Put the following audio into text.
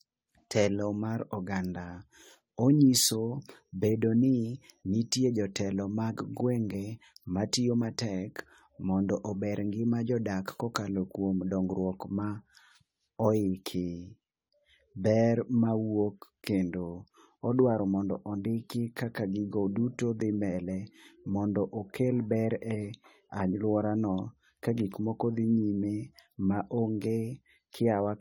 Telo mar oganda, ong'iso bedoni nitie jotelo mag gwenge ma tiyo matek mondo oger ngima jodak ka okalo kuom dongruok ma oiki, ber ma wuok kendo, odwaro mondo ondiki kaka gi duto dhi mbele mondo okel ber ne aluora no ka gik moko dhi nyime ma onge kiawa